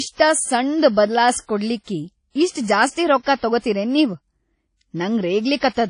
ಇಷ್ಟ ಸಣ್ದ್‌ ಬದ್ಲಾಸಿಕೊಡ್ಲಿಕ್ಕಿ ಇಷ್ಟ್‌ ಜಾಸ್ತಿ ರೊಕ್ಕಾ ತೊಗೊತಿರೇನ್‌ ನೀವ್.. ನಂಗ್ ರೇಗ್ಲಿಕತ್ತದ.